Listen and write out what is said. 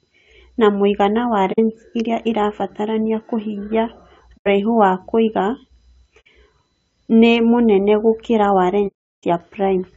na mũigana wa lens iria irabatarania kũhingia ũraihu wa kũiga[ focal] nĩ mũnene gũkĩra wa lensi cia prime.